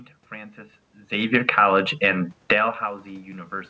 Francis Xavier College and Dalhousie University.